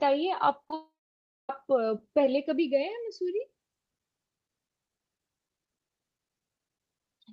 बताइए आपको आप अ, पहले कभी गए हैं मसूरी